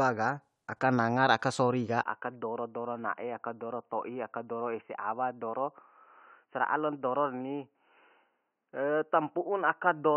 ka aka nanga ra aka sori ka aka doro doro na'e aka doro to'i aka doro ese awa doro sara'a lon doro reni tampu'un aka